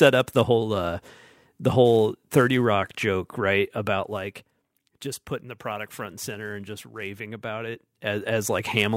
set up the whole uh, the whole Thirty Rock joke, right? About like just putting the product front and center and just raving about it as, as like hamily